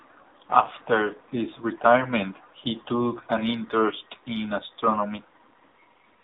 After his retirement he took an interest in astronomy.